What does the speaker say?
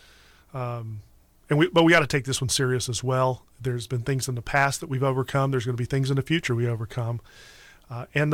um, and we, but we got to take this one serious as well. There's been things in the past that we've overcome. There's going to be things in the future we overcome. Uh, and